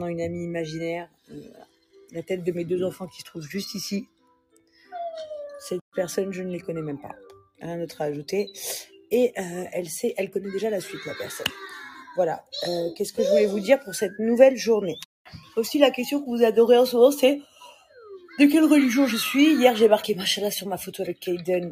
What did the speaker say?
une amie imaginaire, euh, la tête de mes deux enfants qui se trouvent juste ici. Cette personne, je ne les connais même pas. Rien d'autre à ajouté. Et elle sait, elle connaît déjà la suite, la personne. Voilà. Qu'est-ce que je voulais vous dire pour cette nouvelle journée Aussi, la question que vous adorez en ce moment, c'est de quelle religion je suis Hier, j'ai marqué Machallah sur ma photo avec Kaiden.